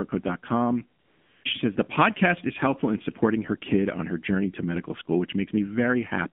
theshortcoat.com. She says the podcast is helpful in supporting her kid on her journey to medical school, which makes me very happy.